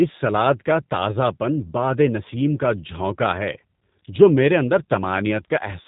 اس salad کا تازہ پن بادِ نسیم کا جھونکا ہے جو میرے اندر طمانینت کا